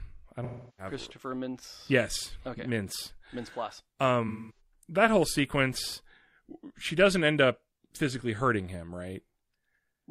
I Christopher Mintz. Yes. Okay. Mintz. Mintz-Plasse. Um, that whole sequence, she doesn't end up physically hurting him, right?